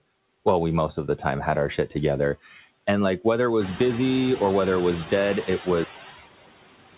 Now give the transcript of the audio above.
Well, we most of the time had our shit together and like whether it was busy or whether it was dead it was like you